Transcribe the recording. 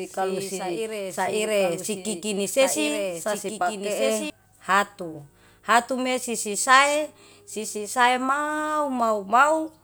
si saire si kalu si saire siki kinisesi sasepake e hatu. Hatu me sisi sae, sisisae maau mau mau